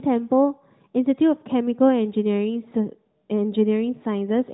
Temple Institute of Chemical and Engineering Engineering Sciences